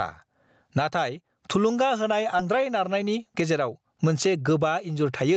नाथाय थुलुंगा होनाय बांद्राय नारनायनि गेजेराव मोनसे गोबा इन्जुर थायो!